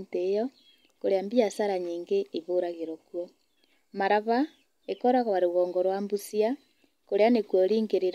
kauntĩ ĩyo kũrĩa biacara nyingĩ cihũragĩrwo kuo. Malaba ĩkoragwo rũgongo rwa Busia kũrĩa nĩkuo rĩingĩrĩro